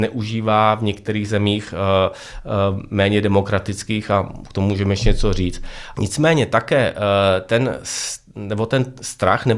zneužívá v některých zemích eh, méně demokratických a k tomu můžeme ještě něco říct. Nicméně také ten nebo ten strach nebo